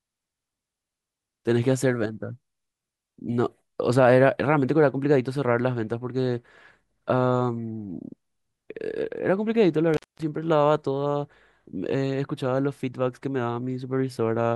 Tenés que hacer ventas. No. O sea, era realmente que era complicadito cerrar las ventas porque eh, Era complicadito, la verdad. siempre la daba toda, eh, escuchaba los feedbacks que me daba mi supervisora,